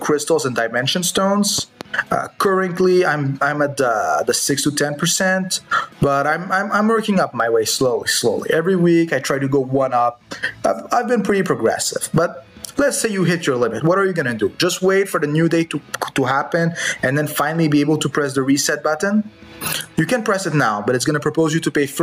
crystals and dimension stones uh, currently, I'm I'm at the, uh, the six to ten percent, but I'm, I'm I'm working up my way slowly, slowly. Every week, I try to go one up. I've, I've been pretty progressive, but let's say you hit your limit. What are you gonna do? Just wait for the new day to to happen, and then finally be able to press the reset button. You can press it now, but it's gonna propose you to pay 30